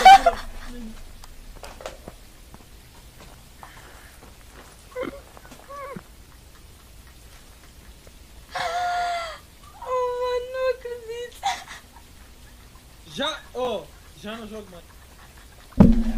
Já. Oh, já no jogo, mano.